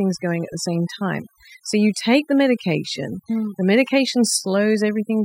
going at the same time. So you take the medication, mm. the medication slows everything